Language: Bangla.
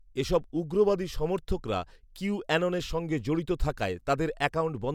এ সব উগ্রবাদী সমর্থকরা কিউঅ্যাননের সঙ্গে জড়িত থাকায় তাদের অ্যাকাউন্ট বন্ধ